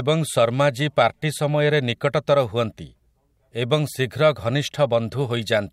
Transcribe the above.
ଏବଂ ଶର୍ମାଜୀ ପାର୍ଟି ସମୟରେ ନିକଟତର ହୁଅନ୍ତି ଏବଂ ଶୀଘ୍ର ଘନିଷ୍ଠ ବନ୍ଧୁ ହୋଇଯାଆନ୍ତି